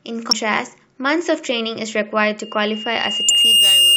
in contrast months of training is required to qualify as a taxi driver